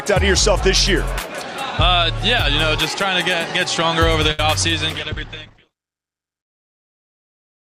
out of yourself this year. Uh, yeah, you know, just trying to get get stronger over the offseason, get everything feeling good, feeling right, doing a little mechanical